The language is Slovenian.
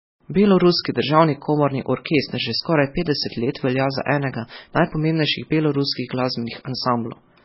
Beloruski državni komorni orkester že skoraj petdeset let velja za enega najpomembnejših beloruskih glasbenih ansamblov.